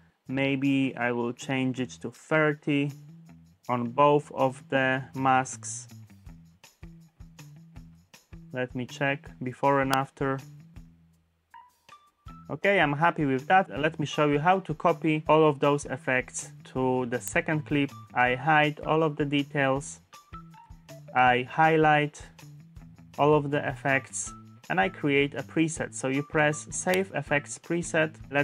Maybe I will change it to 30 on both of the masks. Let me check before and after. Okay, I'm happy with that. Let me show you how to copy all of those effects to the second clip. I hide all of the details. I highlight all of the effects and I create a preset. So you press save effects preset. Let's